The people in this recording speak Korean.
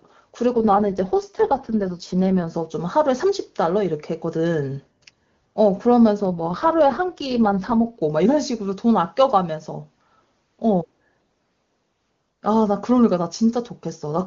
그리고 나는 이제 호스텔 같은 데서 지내면서 좀 하루에 30달러 이렇게 했거든. 어, 그러면서 뭐 하루에 한 끼만 사 먹고 막 이런 식으로 돈 아껴가면서. 어. 아, 나 그러니까 나 진짜 좋겠어. 나